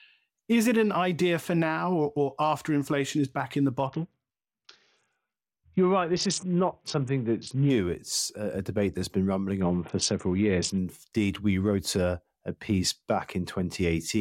Is it an idea for now or, or after inflation is back in the bottle? You're right. This is not something that's new. It's a, a debate that's been rumbling on for several years. indeed, we wrote a, a piece back in 2018